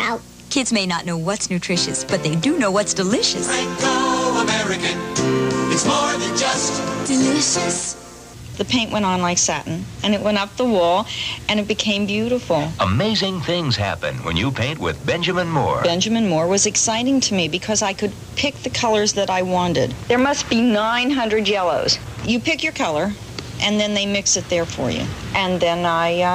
sprout? Kids may not know what's nutritious, but they do know what's delicious. Franco American. It's more than just delicious. The paint went on like satin, and it went up the wall, and it became beautiful. Amazing things happen when you paint with Benjamin Moore. Benjamin Moore was exciting to me because I could pick the colors that I wanted. There must be 900 yellows. You pick your color, and then they mix it there for you. And then I uh,